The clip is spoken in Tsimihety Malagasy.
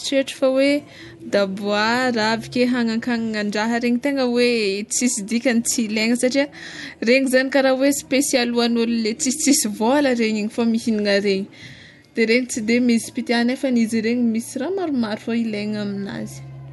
mieritreritry fa hoe daboara aveke le hagnankagnandraha regny tegna hoe tsisy dikany tsy ilaina satria regny zany kara hoe spesialy hoan'olo le tsisitsisy vôla regny igny kôfa mihignana regny de regny tsy de misy mpitià nefa izy regny misy raha maromaro fôgna ilaina aminazy.